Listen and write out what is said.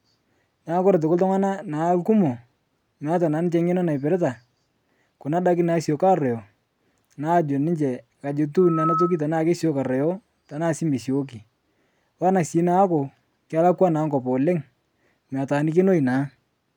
naaku kore aitoki ltung'ana naa lkumo meata naa ninche ng'eno naipirita kuna daki naasioki aaroyo naa ajo ninche aji etiu ana toki, tanaa kesioki aroyo tanaa sii mesioki. Onaa sii naaku kelakwa naa nkop oleng' metaanikinoi naa.